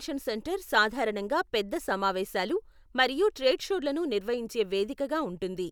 Centre సాధారణంగా పెద్ద సమావేశాలు మరియు ట్రేడ్షోలను నిర్వహించే వేదికగా ఉంటుంది.